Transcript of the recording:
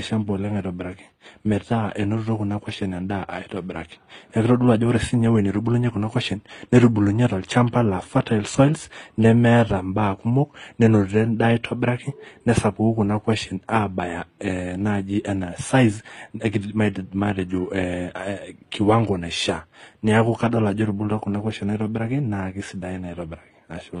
shamba aitobiraki metaa enotito kuna kwashen endaa aitobiraki. Neeku kitodolu ajo ore sininje ewoji netubulunyie kuna kwashen, netubulunyie tol'chamba laa fertile soil neeta imbaa kumok nenotito endaa aitobiraki nesapuku kuna kwashen abaya we naaji matejo kiwango naishaa. Neeku kadol ajo etubulutua kuna kwashen aitibiraki naa kesidain aitobiraki.